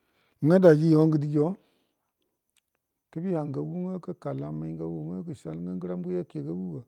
ngə dajiyo diyo kəbi hangagu gəkal amaingagu gəsal ngəram yakegagu